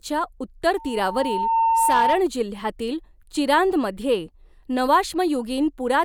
उत्तर तीरावरील सारण जिल्ह्यातील चिरांदमध्ये नवाश्मयुगीन